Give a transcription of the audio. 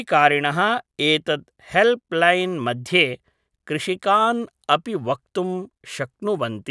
एतद् हेल्प् लैन्मध्ये कृषिकान् अपि वक्तुं शक्नुवन्ति